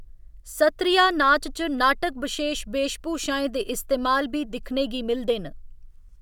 सत्त्रिया नाच च नाटक बशेश वेश भूशाएं दे इस्तेमाल बी दिक्खने गी मिलदे न।